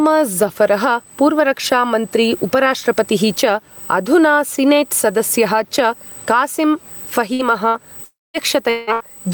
जफरः पूर्वरक्षामन्त्री उपराष्ट्रपतिः च अधुना सिनेट् सदस्यः च कासिम फहिमः प्रत्यक्षतया